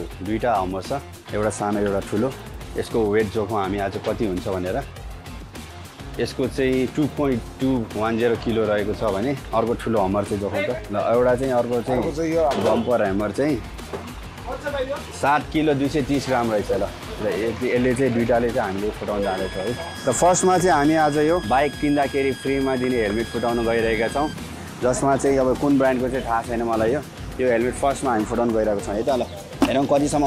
दुईवटा हम्बर छ एउटा सानो एउटा ठुलो यसको वेट जोखौँ हामी आज कति हुन्छ भनेर यसको चाहिँ two point two one zero kilo रहेको छ भने अर्को ठुलो हम्मर चाहिँ जोखाउँछ ल एउटा चाहिँ अर्को चाहिँ बम्पर ह्यामर चाहिँ सात किलो दुई सय तिस ग्राम रहेछ ल यसले चाहिँ दुइटाले चाहिँ हामीले फुटाउन जाँदैछौँ है र फर्स्टमा चाहिँ हामी आज यो बाइक किन्दाखेरि फ्रीमा दिने हेलमेट फुटाउन गइरहेका छौँ जसमा चाहिँ अब कुन ब्रान्डको चाहिँ थाहा छैन मलाई यो यो हेलमेट फर्स्टमा हामी फुटाउनु गइरहेको छौँ है त ल हेरौँ कतिसम्म